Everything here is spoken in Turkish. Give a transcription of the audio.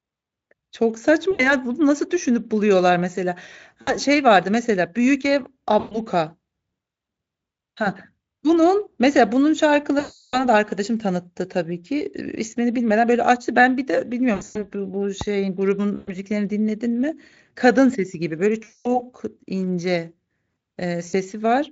çok saçma ya. Bunu nasıl düşünüp buluyorlar mesela? şey vardı mesela Büyük Ev Abluka. Ha bunun mesela bunun şarkıları da arkadaşım tanıttı tabii ki. Ee, ismini bilmeden böyle açtı. Ben bir de bilmiyorum sen bu, bu şeyin grubun müziklerini dinledin mi? Kadın sesi gibi böyle çok ince. Ee, sesi var.